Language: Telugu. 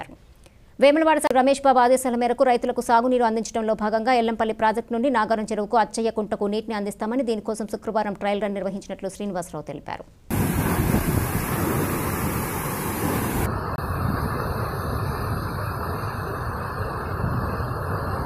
వేములవాడ రమేష్ బాబు ఆదేశాల మేరకు రైతులకు సాగునీరు అందించడంలో భాగంగా ఎల్లంపల్లి ప్రాజెక్టు నుండి నాగారం చెరువుకు అచ్చయ్య కుంటకు నీటిని అందిస్తామని దీనికోసం శుక్రవారం ట్రయల్ రన్ నిర్వహించినట్లు శ్రీనివాసరావు తెలిపారు